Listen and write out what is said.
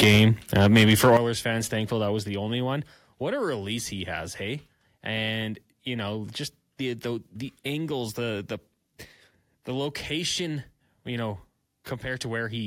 game, uh, maybe for Oilers fans, thankful that was the only one. What a release he has, hey? And, you know, just the, the the angles, the the the location, you know, compared to where he